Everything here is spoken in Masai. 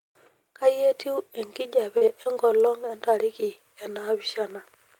kai etiu enkijape engolon entariki enaapishana